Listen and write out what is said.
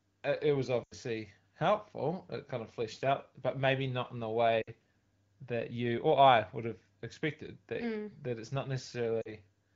it was obviously helpful. It kind of fleshed out, but maybe not in the way that you or I would have expected. That mm. that it's not necessarily